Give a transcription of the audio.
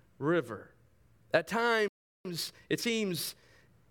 river. At times, it seems